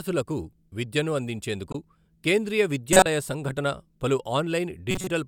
విద్యార్ధులకు విద్యను అందించేందుకు కేంద్రీయ విద్యాలయ సంఘటన పలు ఆన్లైన్, డిజిటల్